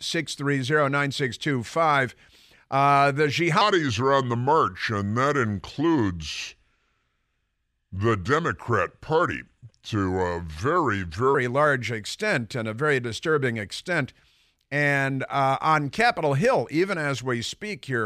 630 9625. Uh, the jihadis are on the march, and that includes the Democrat Party to a very, very large extent and a very disturbing extent. And uh, on Capitol Hill, even as we speak here,